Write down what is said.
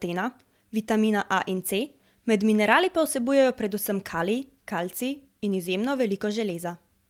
vitamina A in C, med minerali pa vsebuje predvsem kalij, kalcij in izjemno veliko železa.